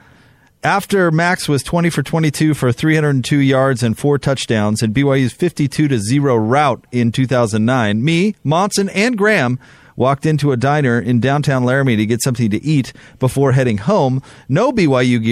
after Max was 20 for 22 for 302 yards and four touchdowns in BYU's 52 to 0 rout in 2009, me, Monson, and Graham walked into a diner in downtown Laramie to get something to eat before heading home. No BYU